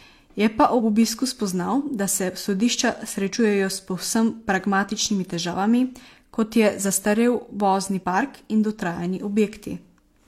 Je pa ob obisku spoznal, da se sodišča srečujejo s povsem pragmatičnimi težavami, kot je zastarel vozni park in dotrajani objekti.